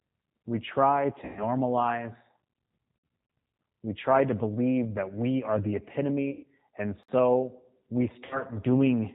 We try to normalize, we try to believe that we are the epitome, and so we start doing